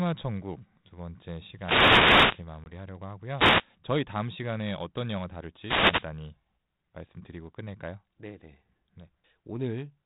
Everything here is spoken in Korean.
천국 두 번째 시간은 이렇게 마무리하려고 하고요. 저희 다음 시간에 어떤 영화 다룰지 간단히 말씀드리고 끝낼까요? 네, 네. 네. 오늘